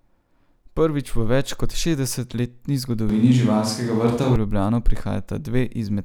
Prvič v več kot šestdesetletni zgodovini živalskega vrta v Ljubljano prihajata dve izmed